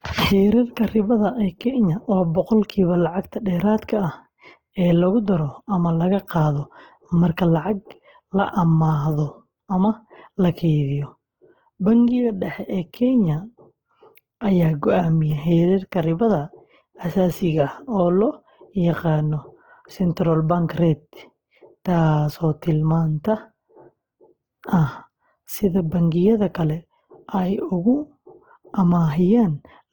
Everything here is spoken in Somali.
Heerka ribada ee Kenya waa boqolkiiba lacagta dheeraadka ah ee lagu daro ama laga qaado marka lacag la amaahdo ama la kaydiyo. Bangiga Dhexe ee Kenya ayaa go’aamiya heerka ribada aasaasiga ah oo loo yaqaan Central Bank Rate taasoo tilmaanta ah sida bangiyada kale ay ugu amaahiyaan